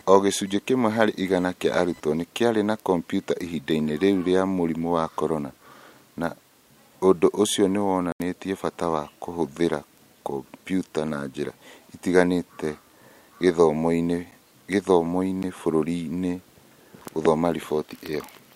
O gĩcunjĩ kĩmwe harĩ igana kĩa arutwo nĩ kĩarĩ na kompiuta ihinda-inĩ rĩu rĩa mũrimũ wa Corona, na ũndũ ũcio nĩ wonanĩtie bata wa kũhũthĩra kompiuta na njĩra itiganĩte gĩthomo-inĩ bũrũri-inĩ, “ gũthoma riboti ĩyo.